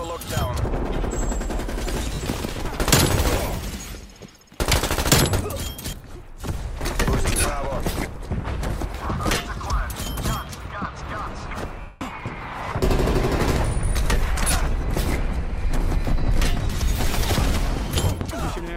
lockdown.